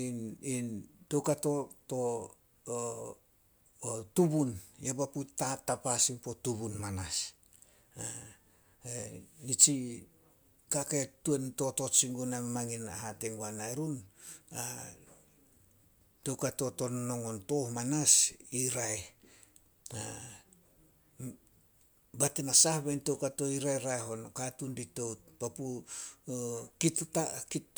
Toukato to o tubun. Ya papu ta- tapa sin puo tubun manas. Yi tsika ke tuan totot sin guna mangin hate guanai run, toukato to nonongon tooh i manas i raeh. Ba tinasah bain toukato ire raeh on, o katuun ri tout papu kit